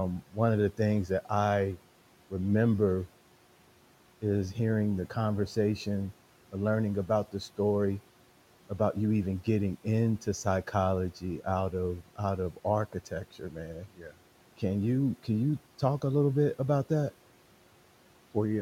one of the things that I remember is hearing the conversation or learning about the story about you even getting into psychology out of out of architecture, man. Yeah. Can you can you talk a little bit about that? Well, yeah.